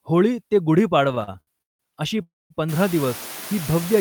होळी ते गुढीपाडवा अशी पंधरा दिवस ही भव्य